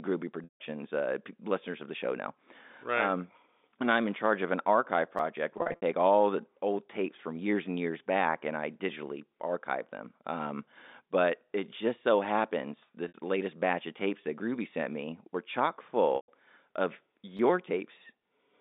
Grooby Productions, uh, p- listeners of the show now. Right. Um, and I'm in charge of an archive project where I take all the old tapes from years and years back and I digitally archive them. Um, but it just so happens this latest batch of tapes that Grooby sent me were chock full of your tapes.